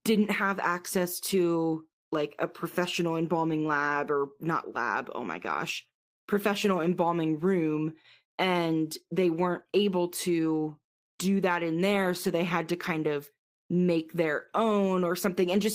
didn't have access to like a professional embalming lab or not lab, oh my gosh, professional embalming room, and they weren't able to do that in there, so they had to kind of make their own or something and just